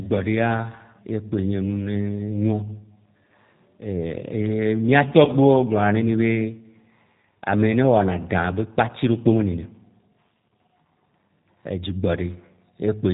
dzigbɔɖia, ye kpoe nye enu yi ne nyo. Mìa tɔgbuiwo gblɔ na ne mì be ameyi ne wɔnadaã be kpati ɖekpo me linɛ o, edzigbɔɖi ye kpoe